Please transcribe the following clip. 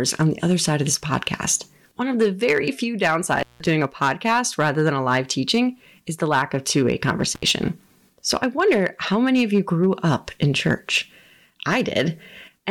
on the other side of this podcast. One of the very few downsides doing a podcast rather than a live teaching is the lack of two way conversation. So I wonder how many of you grew up in church. I did.